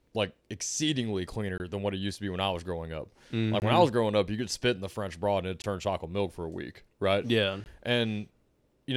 like exceedingly cleaner than what it used to be when I was growing up. Mm-hmm. Like when I mm-hmm. was growing up, you could spit in the French broad and it turned chocolate milk for a week, right? Yeah. And you